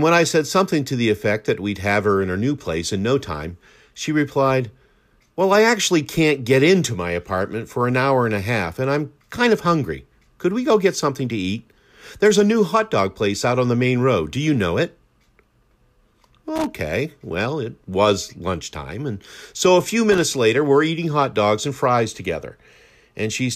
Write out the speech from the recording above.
when I said something to the effect that we'd have her in her new place in no time, she replied, Well, I actually can't get into my apartment for an hour and a half, and I'm kind of hungry. Could we go get something to eat? There's a new hot dog place out on the main road. Do you know it? Okay, well, it was lunchtime, and so a few minutes later, we're eating hot dogs and fries together. And she's